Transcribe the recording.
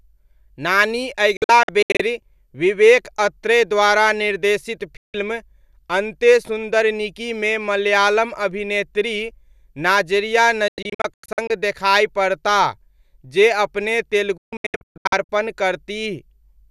नानी अगिला बेरि विवेक अत्रेय द्वारा निर्देशित फिल्म 'अन्ते सुन्दरनिकी'मे मलयालम अभिनेत्री नाज़रिया नज़ीमक सङ्ग देखाइ पड़ताह, जे अपने तेलुगुमे पदार्पण करतीह।